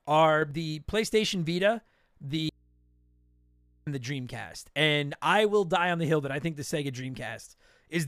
are the PlayStation Vita, the and the Dreamcast. And I will die on the hill that I think the Sega Dreamcast is